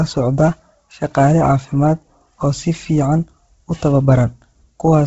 socda shaqaale caafimaad oo si fiican u tababaran, kuwaas